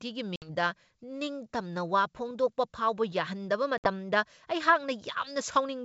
ꯃꯤꯡꯗ ꯅꯤꯡꯇꯝꯅ ꯋꯥ ꯐꯣꯡꯗꯣꯛꯄ ꯐꯥꯎꯕ ꯌꯥꯍꯟꯗꯕ ꯃꯇꯝꯗ ꯑꯩꯍꯥꯛꯅ ꯌꯥꯝꯅ ꯁꯥꯎꯅꯤꯡꯕ